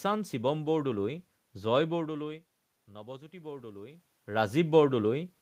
Rishan Shivam Bordoloi, Joy Bordoloi, Nabajyoti Bordoloi, Rajiv Bordoloi,